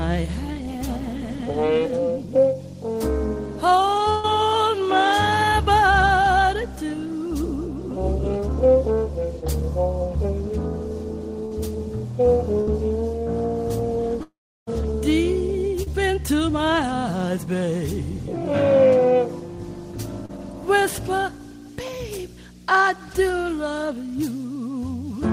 my eyes, babe. Whisper, babe, I do love you,